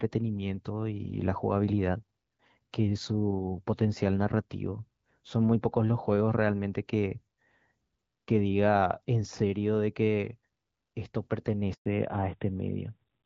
entretenimiento y la jugabilidad que su potencial narrativo. Son muy pocos los juegos realmente que, que diga en serio de que esto pertenece a este medio.